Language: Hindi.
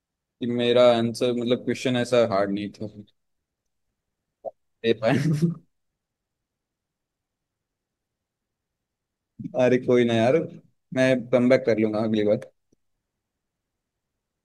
कि मेरा आंसर मतलब क्वेश्चन ऐसा हार्ड नहीं था दे पाए अरे कोई ना यार मैं कम बैक कर लूंगा अगली बार